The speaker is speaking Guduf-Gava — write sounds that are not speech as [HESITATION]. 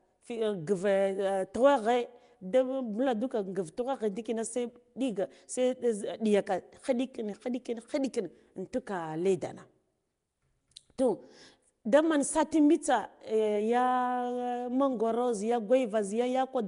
fi [HESITATION] nghive [HESITATION] tuwagha da bu buladu ka ngiv tuwa gha ndikina se ɗiga se [HESITATION] se ɗiya ka khiɗi kina khiɗi kina khiɗi kin untuka ledana toh daman sati mitsa ya [HESITATION] mangoro zhiya guava zhiya yakuwa